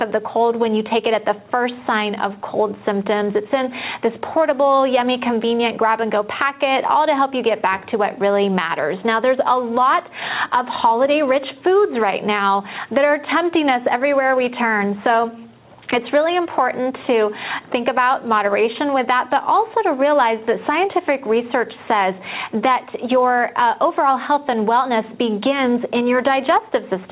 of the cold when you take it at the first sign of cold symptoms. It's in this portable, yummy, convenient grab and go packet, all to help you get back to what really matters. Now, there's a lot of holiday rich foods right now that are tempting us everywhere we turn. So, it's really important to think about moderation with that, but also to realize that scientific research says that your uh, overall health and wellness begins in your digestive system